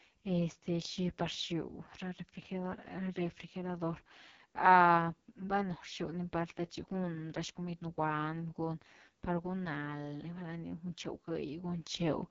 Este xi par rxiu ra refrigerador-refrigerador bueno rxiu ni te chi gun ra xcomid nú guand gun, par gun nald ra ni gunchew gëi guncheu